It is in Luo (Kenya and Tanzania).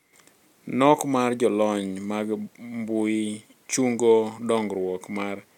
Nok mar jolony mag mbui chungo dongruok mar